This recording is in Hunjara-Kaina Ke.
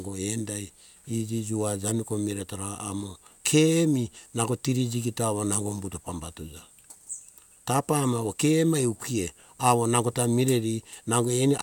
miretuja iji jua nanjiko miretora amo ke mi nango tiri jikito awo humbuto pambatuja, tapa amo ke evi ieah nango eni